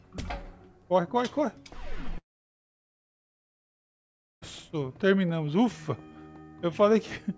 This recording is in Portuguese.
Corre, corre, corre. Isso, terminamos. Ufa! Eu falei que